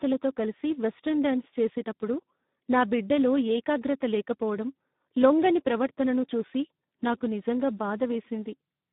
కలిసి western dance చేసేటప్పుడు నా బిడ్డలో ఏకాగ్రత లేకపోవడం, లొంగని ప్రవర్తనను చూసి నాకు నిజంగా బాధ వేసింది.